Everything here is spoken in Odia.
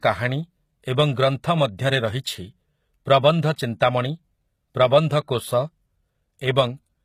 କାହାଣୀ ଏବଂ ଗ୍ରନ୍ଥ ମଧ୍ୟରେ ରହିଛି 'ପ୍ରବନ୍ଧ ଚିନ୍ତାମଣି', 'ପ୍ରବନ୍ଧ କୋଷ' ଏବଂ